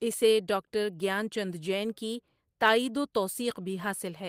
اسے ڈاکٹر گیان چند جین کی تائید و توثیق بھی حاصل ہے